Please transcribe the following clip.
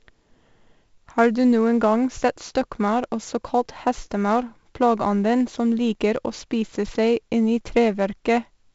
Har du noen gang sett stokkmaur, også kalt hestemaur, plageånden som liker å spise seg inn i treverket?